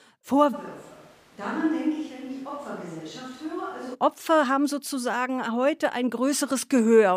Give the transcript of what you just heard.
Vorwürfe. Daran denke ich, wenn ich Opfergesellschaft höre. Also Opfer haben sozusagen heute ein größeres Gehör.